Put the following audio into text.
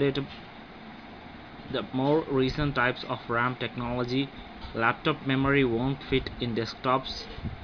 the more recent types of RAM technology laptop memory won't fit in desktops